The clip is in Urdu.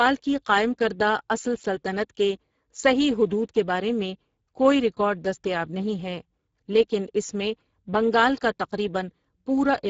کی قائم کردہ اصل سلطنت کے صحیح حدود کے بارے میں کوئی ریکارڈ دستیاب نہیں ہے، لیکن اس میں بنگال کا تقریباً پورا